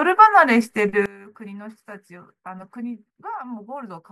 ル離れしてる国の人たちを、あの国はもうゴールドを買